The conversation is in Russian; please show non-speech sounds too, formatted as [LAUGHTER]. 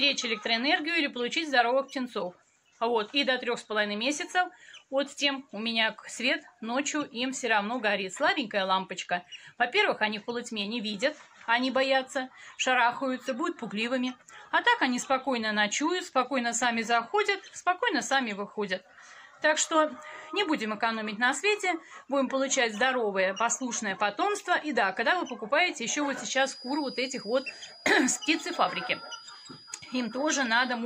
беречь электроэнергию или получить здоровых птенцов. Вот, и до трех с половиной месяцев вот тем у меня свет ночью им все равно горит. Слабенькая лампочка. Во-первых, они в полутьме не видят, они боятся, шарахаются, будут пугливыми. А так они спокойно ночуют, спокойно сами заходят, спокойно сами выходят. Так что не будем экономить на свете, будем получать здоровое, послушное потомство. И да, когда вы покупаете еще вот сейчас кур вот этих вот [CLEARS THROAT] с птицы фабрики, им тоже надо,